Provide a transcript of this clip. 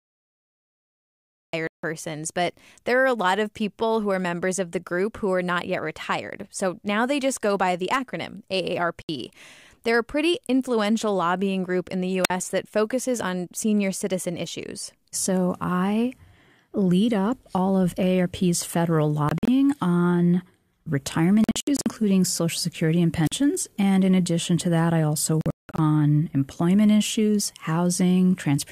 Retired Persons, but there are a lot of people who are members of the group who are not yet retired. So now they just go by the acronym AARP. They're a pretty influential lobbying group in the US that focuses on senior citizen issues. So I lead up all of AARP's federal lobbying on retirement issues, including Social Security and pensions. And in addition to that, I also work on employment issues, housing,